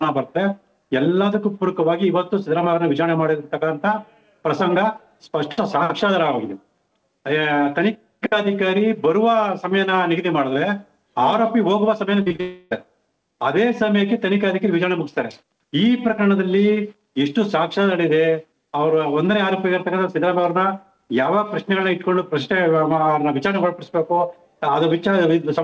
ಬರುತ್ತೆ ಎಲ್ಲದಕ್ಕೂ ಪೂರಕವಾಗಿ ಇವತ್ತು ಸಿದ್ದರಾಮಯ್ಯ ವಿಚಾರಣೆ ಮಾಡಿರ್ತಕ್ಕಂತ ಪ್ರಸಂಗ ಸ್ಪಷ್ಟ ಸಾಕ್ಷಾಧಾರ ಆಗಿದೆ ತನಿಖಾಧಿಕಾರಿ ಬರುವ ಸಮಯನ ನಿಗದಿ ಮಾಡಿದ್ರೆ ಆರೋಪಿ ಹೋಗುವ ಸಮಯನ ನಿಗದಿ ಅದೇ ಸಮಯಕ್ಕೆ ತನಿಖಾಧಿಕಾರಿ ವಿಚಾರಣೆ ಮುಗಿಸ್ತಾರೆ ಈ ಪ್ರಕರಣದಲ್ಲಿ ಎಷ್ಟು ಸಾಕ್ಷಾಧಾರ ಇದೆ ಅವರು ಒಂದನೇ ಆರೋಪಿ ಇರ್ತಕ್ಕಂಥ ಅವ್ರನ್ನ ಯಾವ ಪ್ರಶ್ನೆಗಳನ್ನ ಇಟ್ಕೊಂಡು ಪ್ರಶ್ನೆ ವಿಚಾರಣೆ ಒಳಪಡಿಸ್ಬೇಕು ಅದು ವಿಚಾರ